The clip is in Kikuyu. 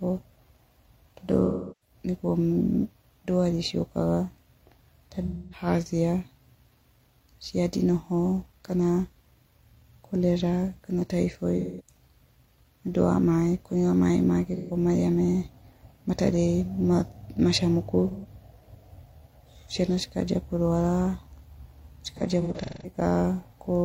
tondũ nĩguo ndwari ciũkaga, ta Bilhazia cia ndinoho kana chorela kana Typhoid, nĩ ũndũ wa maaĩ, kũnyua maaĩ magĩko, marĩa matarĩ macamũku, ciana cikanjia kũrwara, cikanjia gũtahĩka,